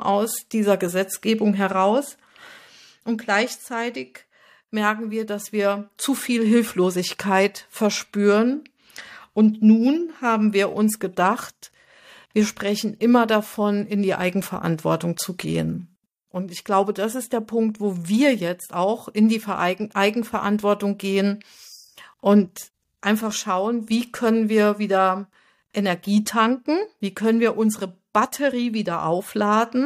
aus dieser Gesetzgebung heraus. Und gleichzeitig merken wir, dass wir zu viel Hilflosigkeit verspüren. Und nun haben wir uns gedacht, wir sprechen immer davon, in die Eigenverantwortung zu gehen. Und ich glaube, das ist der Punkt, wo wir jetzt auch in die Eigenverantwortung gehen und einfach schauen, wie können wir wieder Energie tanken, wie können wir unsere Batterie wieder aufladen